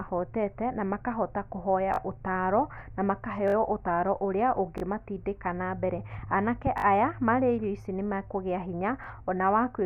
mamahotete na makahota kũhoya ũtaro na makaheo ũtaro ũrĩa ũngĩmatindĩka na mbere. Anake aya marĩa irio ici nĩmekũgĩa na hinya ona